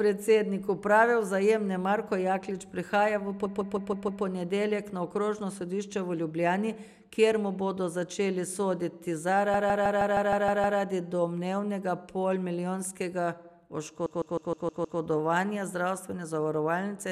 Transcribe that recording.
predsednik uprave Vzajemne Marko Jaklič prihaja v ponedeljek na okrožno sodišče v Ljubljani, kjer mu bodo začeli soditi zaradi domnevnega polmilijonskega oškodovanja zdravstvene zavarovalnice